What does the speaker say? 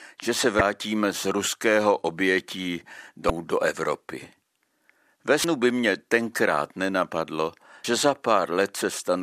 že se vrátíme z ruského obětí domů do Evropy. Ve snu by mě tenkrát nenapadlo, že za pár let se stanu